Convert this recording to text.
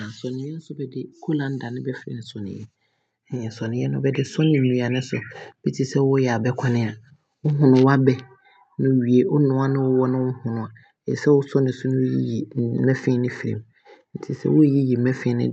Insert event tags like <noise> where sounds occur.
a, sɛneɛ nso bɛde, colander ne bɛfrɛ no sɛneɛ <hesitation> sɛneɛ he bɛde sɔnea nnuane so. Bi te sɛ wooyɛ abɛnkwane a, wo hono waabɛ no wie, wonoa ne wowɔ ne wo hono a, ɛwɔ sɛ wosɔne so yiyi mmɛfee no firi mu, nti sɛ wooyiyi mmɛfee no